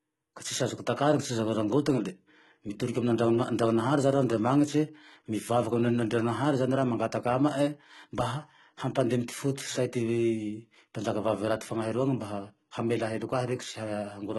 ka tsy misy azokko takarany tsy misy azoko rangotiny, mitolike ame Andriananahary raho, Andriamanitse, mivavaky ame Andriananahary zane raho mangataky ama e mba hampalaemy ty fo ty say ty mpanjaka vavy raty fanahy roany mba hamela heloky ahy reke sy hangoraky